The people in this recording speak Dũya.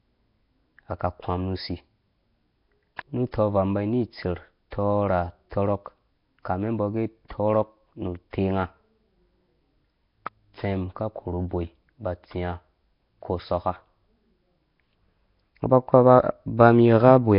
aka kũ wã mum nu si nu tɔvaa mba nu tser tɔrha tɔrhɔk tɔrɔk nu tenga tsem ka korhu uboi ba tsinyanga ko sɔka mbɔ ba ku aba mi gha uboiha